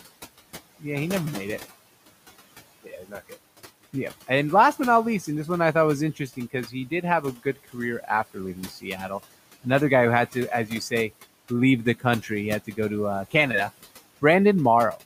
Yeah, he never made it. Yeah, he's not good. Yep. And last but not least, and this one I thought was interesting because he did have a good career after leaving Seattle. Another guy who had to, as you say, leave the country, he had to go to uh, Canada, Brandon Morrow.